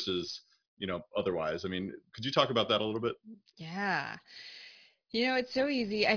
versus you know otherwise i mean could you talk about that a little bit yeah you know it's so easy i